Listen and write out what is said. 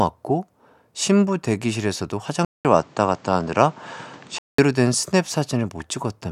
맞고 신부 대기실에서도 화장실 왔다 갔다 하느라 제대로 된 스냅 사진을 못 찍었답니다.